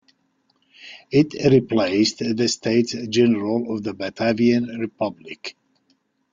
It replaced the States-General of the Batavian Republic.